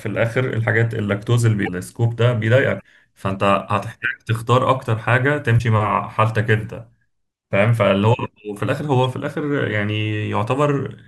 في الاخر الحاجات اللاكتوز اللي السكوب ده بيضايقك فانت هتحتاج تختار اكتر حاجة تمشي مع حالتك انت فاهم فاللي هو وفي الاخر هو في الاخر يعني يعتبر